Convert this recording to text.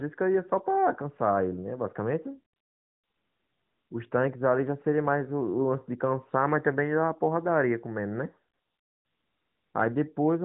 iscas ia só para cansar ele, né, basicamente. Os tanques ali já seria mais o, o lance de cansar, mas também a porradaria comendo, né? Aí depois eu